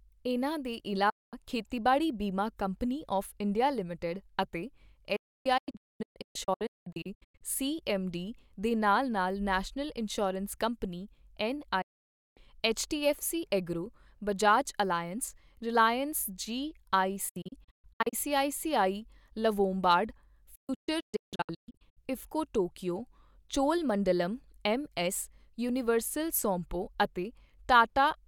ਇਨ੍ਹਾਂ ਦੇ ਇਲਾਵਾ ਖੇਤੀਬਾੜੀ ਬੀਮਾ ਕੰਪਨੀ ਆਵ੍ ਇੰਡੀਆ ਲਿਮਿਟਿਡ ਅਤੇ ਐੱਸਬੀਆਈ ਜਨਰਲ ਇੰਸ਼ੋਰੈਂਸ ਦੇ ਸੀਐੱਮਡੀ ਦੇ ਨਾਲ ਨਾਲ national insurance company NIC, HDFC agro, Bajaj Allianz, Reliance GIC, ICICI Lombard, future Generali, IFFCO Tokio, Cholamandalam MS, universal Sompo ਅਤੇ ਟਾਟਾ